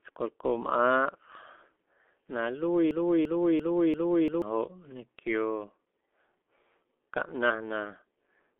tscolcoo mꞌaaⁿꞌ na nluiinaꞌ joꞌ ñequio caꞌnaⁿ na